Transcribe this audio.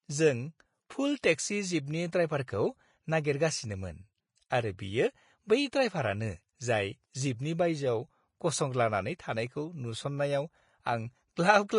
जों full taxi जीपनि ड्राइभारखौ नागिरगासिनोमोन आरो बियो बै ड्राइभारानो जाय जीपनि बायजोआव गसंद्लानानै थानायखौ नुसन्नायाव आं ग्लाब-ग्लाब